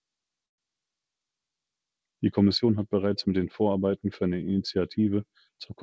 Die Kommission hat bereits mit den Vorarbeiten für eine Initiative zur